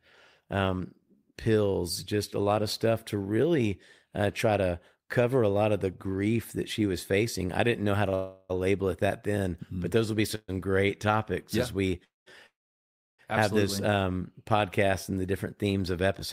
um, pills, just a lot of stuff to really uh, try to cover a lot of the grief that she was facing. I didn't know how to label it that then, mm-hmm. but those will be some great topics yeah, as we absolutely. have this um, podcast and the different themes of episodes